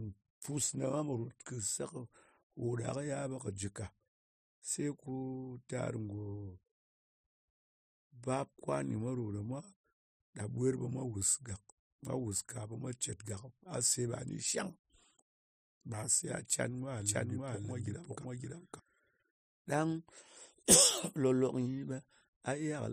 pus ne nga pò ròt kɨ se kɨ kò ɗa kɨ yal ɓe kɨ jɨ ka. Se ko tàr ngò bap, kwan nyɨ mwa ɗo nè mwa ɗap ɓwer ɓe mwa wùs gàk. Mwa wùs, ka ɓe mwa cet gak. A se ɓa ni shang. Bà se gha can kà lē mbì pùk mwa gyɨ ɗang ka. Ɗang lòk-lòk nyi ɓe a iya kɨ